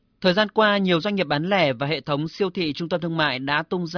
Thời gian qua, nhiều doanh nghiệp bán lẻ và hệ thống siêu thị trung tâm thương mại đã tung